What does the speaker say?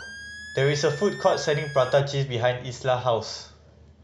there is a food court selling prata cheese behind Isla house